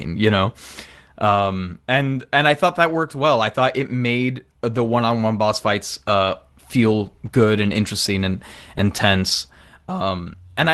you know. Um, and and I thought that worked well. I thought it made the one-on-one boss fights uh, feel good and interesting and and tense. Um, and I